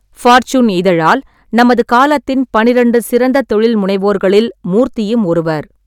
Fortune இதழால் நமது காலத்தின் பன்னிரெண்டு சிறந்த தொழில்முனைவோர்களில் மூர்த்தியும் ஒருவர்.